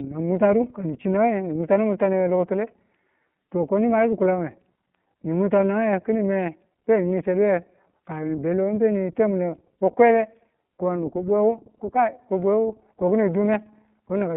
ni mwitadu ka ni chiw nayi nge ni mwitadu mwitane we lo ki̱tule to koni madu di̱kulanwe ni mwita nayi kini me beni selibe ka nibe lo ben ni temune ko kwele ko ano ko bwewu ki̱ni dume ko nan